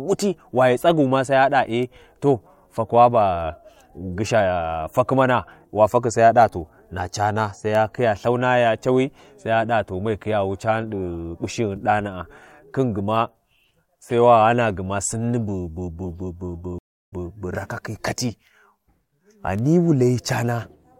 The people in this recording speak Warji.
wuti, wa ghi tsagu ma saiya ɗa e fakhi mana ya khiya Launa ya cawi, sai ya ɗa to me khiyawi cani ɗi bushighin ɗana’a, khingma sai wa ghana gma Sinni bu-bu-bu-bu rakakhi kati ghani wu Layi cana.